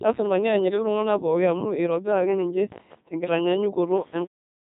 Lasima neanyiti ltung'ana pooki amu eitobiraki ninche te nkitanyaanyukoto Enkai